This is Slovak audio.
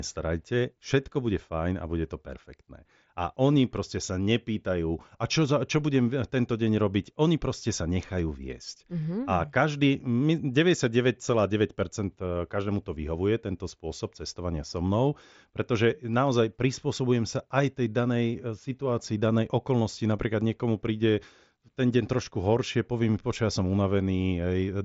nestarajte, všetko bude fajn a bude to perfektné. A oni proste sa nepýtajú, a čo, za, čo budem tento deň robiť, oni proste sa nechajú viesť. Mm-hmm. A každý, 99,9% e, každému to vyhovuje, tento spôsob cestovania so mnou, pretože naozaj prispôsobujem sa aj tej danej e, situácii, danej okolnosti. Napríklad niekomu príde ten deň trošku horšie, poviem, mi, ja som unavený, hej,